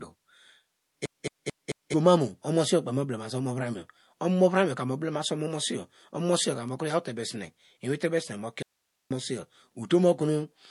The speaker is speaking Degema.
dokomamu omomosiyo kpei moblemase omovram yor, omovran yoka moblemase omomosiyo, oho momosiyoka miya iwin teve sine mokioyi utom okonu